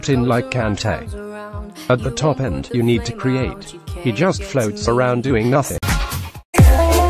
in like Kante. At the top end, you need to create. He just floats around doing nothing.